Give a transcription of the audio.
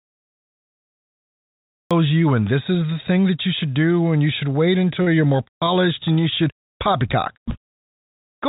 care tells you, and this is the thing that you should do, and you should wait until you're more polished and you should poppycock. Go